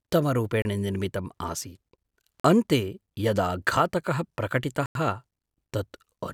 उत्तमरूपेण निर्मितम् आसीत्, अन्ते यदा घातकः प्रकटितः तत्